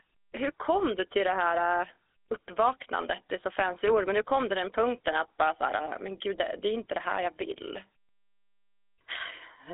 Hur kom du till det här eh, uppvaknandet? Det är så fancy ord, men hur kom du till den punkten att bara så här, ah, men gud, det är inte det här jag vill?